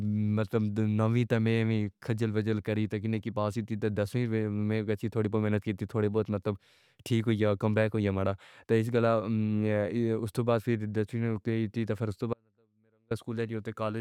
مطلب نویں تا میں بھی کھجل بجھل کریں تاکہ نہ کی پاس تھی دسویں میں تھوڑی سی محنت کی تھی تھوڑی بہت مطلب ٹھیک ہوئی یا کمبیک ہوئی ہے مرا اس کا مطلب اس کے بعد پھر دسویں نہیں رک گئی تھی۔ پھر اس کے بعد کا سکول ہے یا کالج